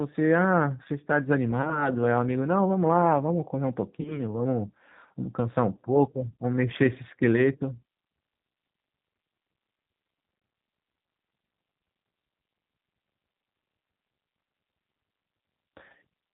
Você, ah, você está desanimado, é o amigo, não, vamos lá, vamos correr um pouquinho, vamos, vamos cansar um pouco, vamos mexer esse esqueleto.